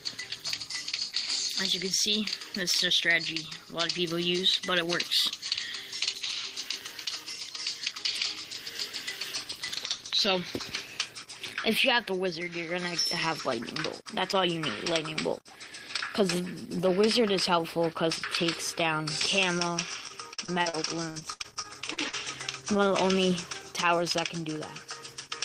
As you can see, this is a strategy a lot of people use, but it works. So, if you have the wizard, you're gonna have lightning bolt. That's all you need, lightning bolt. Because the wizard is helpful because it takes down camo, metal balloons. One of the only towers that can do that.